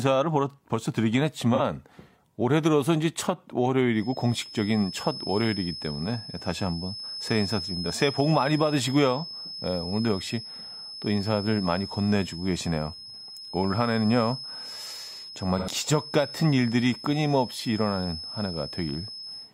인사를 벌, 써 드리긴 했지만, 올해 들어서 이제 첫 월요일이고, 공식적인 첫 월요일이기 때문에, 예, 다시 한번 새 인사드립니다. 새해 복 많이 받으시고요. 예, 오늘도 역시 또 인사들 많이 건네주고 계시네요. 올 한 해는요, 정말 기적 같은 일들이 끊임없이 일어나는 한 해가 되길